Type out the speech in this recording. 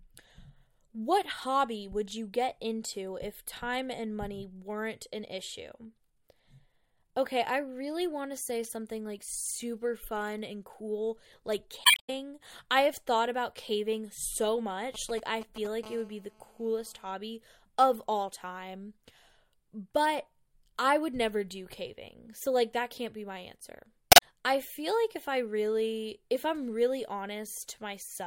What hobby would you get into if time and money weren't an issue? Okay, I really want to say something like super fun and cool, like caving. I have thought about caving so much. Like, I feel like it would be the coolest hobby of all time. But I would never do caving. So, like, that can't be my answer. I feel like if I really, if I'm really honest to